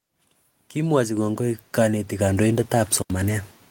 Kimwochi kongoi kanetik kandoindetap somanet